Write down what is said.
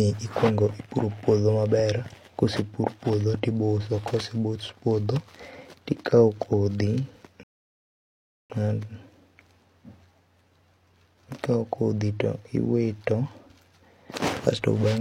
ikuongo ipuro puodho maber, kose pur puodho tibuso, kosebus puodho tikao kodhi mag, ikaw kodhi to tiwito asto bang'e